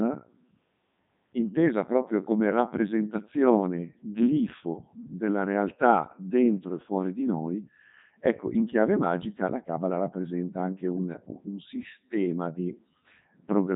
intesa proprio come rappresentazione, glifo della realtà dentro e fuori di noi, ecco, in chiave magica la Cabala rappresenta anche un, un sistema di progresso